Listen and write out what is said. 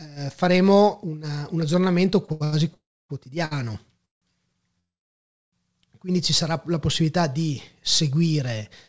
eh, faremo una, un aggiornamento quasi quotidiano, quindi ci sarà la possibilità di seguire